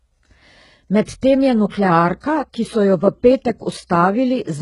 Medtem je nuklearka, ki so jo v petek ustavili,